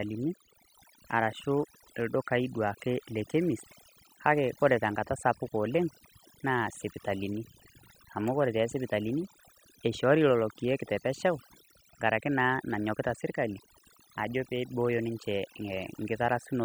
arashu ildukai duake le Chemist, kake ore tenkata sapuk oleng' naa sipitalini. Amu kore tesipitalini, ishoori lelo keek tepesho, nkaraki naa nanyokita serkali, ajo pibooyo ninche inkitarasunoto